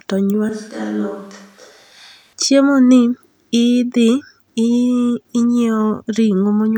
onywas gi alot, chiemoni ithi inyiewo ringo monyuas